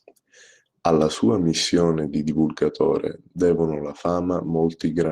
Alla sua missione di divulgatore devono la fama molti